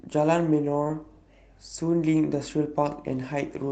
Jalan Melor Shun Li Industrial Park and Hythe Road